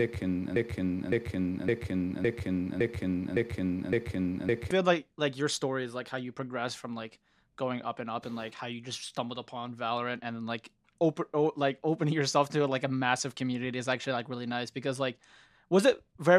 feel like like your story is like how you progress from like going up and up and like how you just stumbled upon Valorant and then like open o- like opening yourself to like a massive community is actually like really nice because like was it very